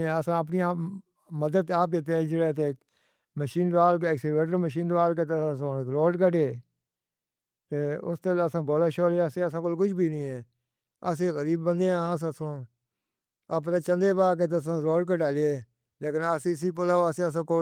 ہے۔ اساں اپنی آپ مدد آپ تیز مشین، ایکسیلیٹر مشین دوارا کے تاسوں روڈ کٹے۔ تاں اوہنوں بولے چھوڑے سے کجھ وی نہیں ہے۔ اصلی غریب بندے ہیں۔ اپنا چندے دا روڈ کٹا لئے۔ لیکن ایسی سی پل ہوئی ہے کول